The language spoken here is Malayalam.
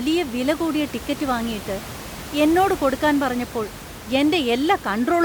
വിലകൂടിയ ടിക്കറ്റ് വാങ്ങിയിട്ട് എന്നോട് കൊടുക്കാൻ പറഞ്ഞപ്പോൾ എൻ്റെ എല്ലാ കണ്ട്രോളും